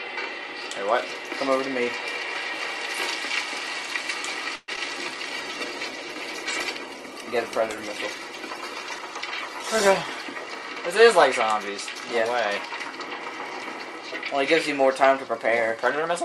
Hey, what? Come over to me. Get a predator missile. Okay. This is like zombies. No yeah. way. Well, it gives you more time to prepare. Predator missile?